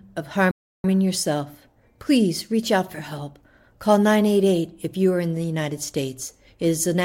of harming yourself, please reach out for help. Call 988 if you are in the United States. It is the